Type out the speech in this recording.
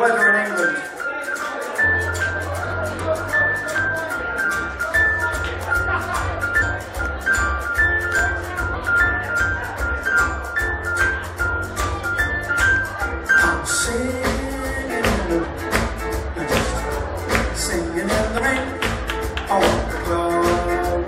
weather in England. Singing in the rain, oh.